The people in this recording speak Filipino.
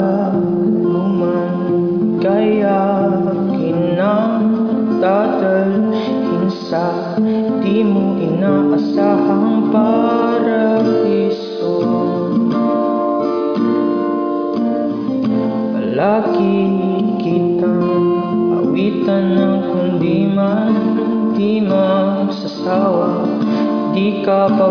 Di mo inaasahang paraiso Palagi kitang awitan ng kundiman Di magsasawa Di ka